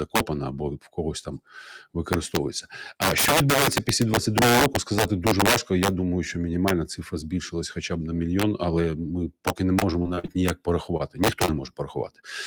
закопана або в когось там використовується. А що відбувається після 22-го року, сказати дуже важко. Я думаю, що мінімальна цифра збільшилась хоча б на мільйон, але ми поки не можемо навіть ніяк порахувати. Ніхто не може порахувати.